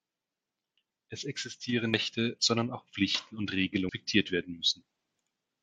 Es existieren Rechte, sondern auch Pflichten und Regelungen, respektiert werden müssen.